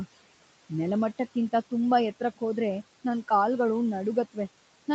ನೆಲಮಟ್ಟಕ್ಕಿಂತ ತುಂಬಾ ಎತ್ರಕ್ ಹೋದ್ರೆ ನನ್ ಕಾಲ್ಗಳು ನಡುಗತ್ವೆ,